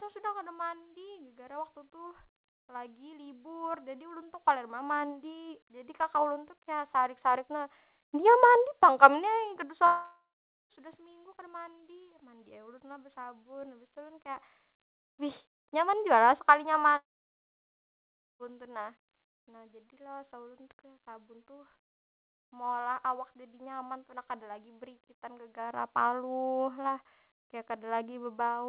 sudah kada mandi! Gegara waktu tuh lagi libur, jadi ulun tu koler banar mandi. Jadi kaka ulun tu kaya sarik- sarik nah, diyah mandi pang kam ni ai, kada suah sudah seminggu kada mandi! Mandi ai ulun lah besabun. Habis tu ulun kaya, wih nyaman jua lah sekalinya mandi tu nah. Nah jadi lo, asa ulun tu kaya sabun tu meolah awak jadi nyaman tu nah. Kada lagi berikitan gegara paluh lah, kaya kada lagi bebau.